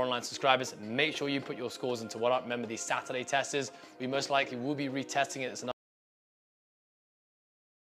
online subscribers, make sure you put your scores into WodUp. Remember these Saturday testers, we most likely will be retesting it at another